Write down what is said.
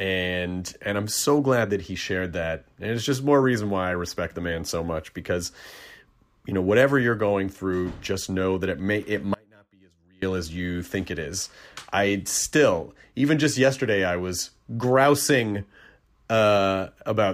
and and I'm so glad that he shared that. And it's just more reason why I respect the man so much because you know whatever you're going through, just know that it may it might real as you think it is. I still even just yesterday I was grousing uh, about